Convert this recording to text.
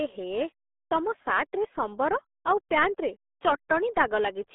ଏହେ! ତମ ସାର୍ଟ୍‌ରେ ସମ୍ବର ଆଉ ପ୍ୟାଣ୍ଟ୍‌ରେ ଚଟଣୀ ଦାଗ ଲାଗିଛି